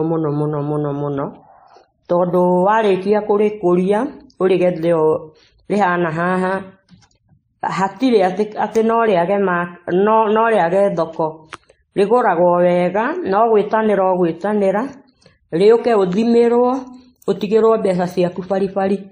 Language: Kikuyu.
mũno mũno mũno. Tondũ warĩkia kũrĩkũria ũrĩgethe ũũ rĩhana haha, hatirĩ atĩ atĩ no rĩage , no no rĩage thoko. Rĩgũragwo wega, no gwĩtanĩra ũgwĩtanĩra, rĩũke ũthimĩrwo, ũtigĩrwo mbeca ciaku baribari.